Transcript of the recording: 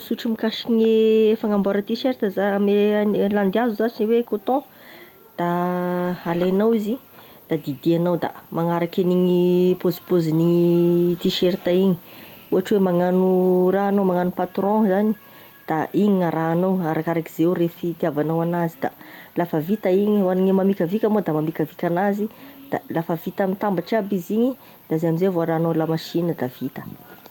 sosotry mikasiky gne fagnamboara tee-sirt zagny amin'ilay landihazo zashy hoe coton, da alainao izy da didianao da magnaraky an'igny paozipaozin'igny tee-shirt igny ohatry oe maka magnano raha egnao magnano patron zagny da igny gn'arahagnao arakakarak'iza e refy itiavagnao anazy, da lafa vita igny ho agne mamikavika moa da mamikavika anazy, da lafa vita mitambatra aby izy igny de zay amin'izey vao arahanao lamasinina, da vita.